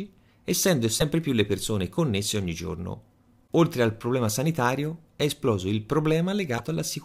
essendo sempre più le persone connesse ogni giorno Oltre al problema sanitario, è esploso il problema legato alla